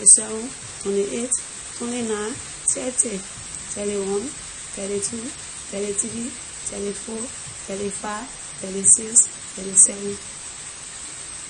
twenty-seven, twenty-eight, twenty-nine, thirty, thirty-one, thirty-two, thirty-three, thirty-four, thirty-five, thirty-six, thirty-seven, thirty-eight, thirty-nine, forty, forty-one, forty-two, forty-three, forty-four, forty-five, forty-six forty-seven, forty-eight, forty-nine, fifty, fifty-one, fifty-two, fifty-three, fifty-four, fifty-five, fifty-six, fifty-seven, fifty-eight, fifty-nine, sixty, sixty-one, sixty-two, sixty-three, sixty-four, sixty-five, sixty-six, sixty-seven, sixty-eight, sixty-nine, seventy, seventy-one, seventy-two, seventy-three, seventy-four, seventy-five, seventy-six, seventy-seven, seventy-eight, seventy-nine, eighty, eighty-one, eighty-two, eighty-three eighty-four eighty-five eighty-six eighty-seven eighty-eight eighty-nine, ninety, ninety-one, ninety-two, ninety-three, ninety-four, ninety-five, ninety-six, ninety-seven, ninety-eight, ninety-nine,